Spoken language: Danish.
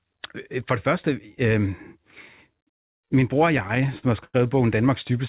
øh, for det første... Øh, min bror og jeg, som har skrevet bogen Danmarks dybeste